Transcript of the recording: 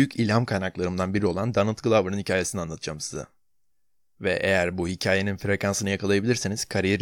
büyük ilham kaynaklarımdan biri olan Donald Glover'ın hikayesini anlatacağım size. Ve eğer bu hikayenin frekansını yakalayabilirseniz